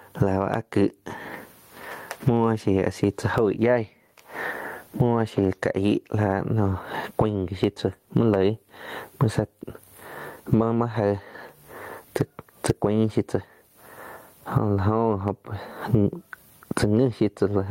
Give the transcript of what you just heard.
lau áh kih muoh shiu áh si tsa joig yai, muo shiu ka aig la no cuain shiu tzá muoh loigm muo tzá muo-muo jé tzá cuian shiu tzá jo la jo gi oh cha nji shiu tzá